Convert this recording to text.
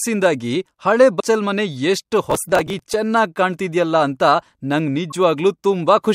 ಟೈಲ್ಸ್ಇಂದಾಗಿ ಹಳೇ ಬಚ್ಚಲ್ಮನೆ ಎಷ್ಟ್ ಹೊಸ್ದಾಗಿ, ಚೆನ್ನಾಗ್ ಕಾಣ್ತಿದ್ಯಲ ಅಂತ ನಂಗ್ ನಿಜ್ವಾಗ್ಲೂ ತುಂಬಾ